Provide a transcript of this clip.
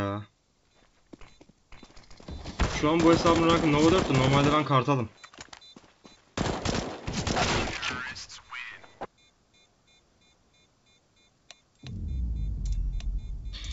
ya. Şu an bu hesabın rankı Nova 4'tü. Normalde ben kartalım.